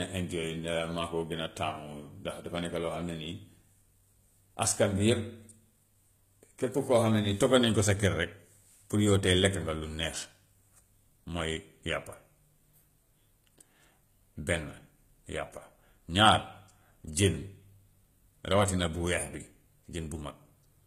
a enjoy maa ko gën a taamu ndax dafa nekk loo xam ne nii askan bi yëpp képp koo xam ne ni togg nañu ko sa kër rek pour yow tey lekk nga lu neex, mooy yàppa, benn yàppa. Ñaar jën rawatina bu weex bi jën bu mag,